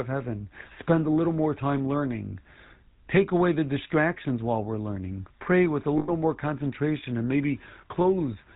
of heaven, spend a little more time learning. Take away the distractions while we're learning. Pray with a little more concentration and maybe close